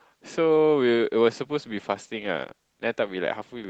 so we it was supposed to be fasting ah then after that we like halfway